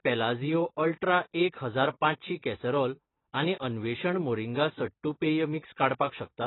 Palazzio Ultra एक हजार पांचशीं कॅसरोल आनी अन्वेषण मोरिंगा सट्टू पेय मिक्स काडपाक शकता?